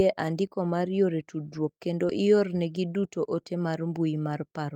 andiko mar yore tudruok kendo iorne gi duto ote mar mbui mar paro